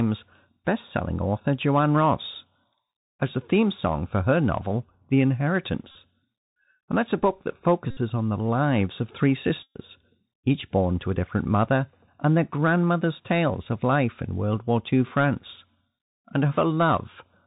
best selling author Joanne Ross as the theme song for her novel, The Inheritance. And that's a book that focuses on the lives of three sisters, each born to a different mother, and their grandmother's tales of life in World War II France, and of a love